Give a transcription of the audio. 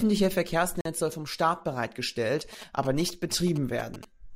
öffentliche Verkehrsnetz soll vom Staat bereitgestellt, aber nicht betrieben werden.